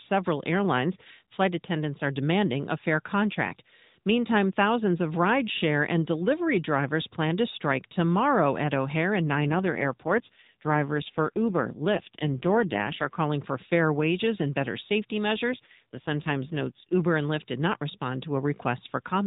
several airlines. Flight attendants are demanding a fair contract. Meantime, thousands of rideshare and delivery drivers plan to strike tomorrow at O'Hare and nine other airports. Drivers for Uber, Lyft, and DoorDash are calling for fair wages and better safety measures. The Sun Times notes Uber and Lyft did not respond to a request for comment.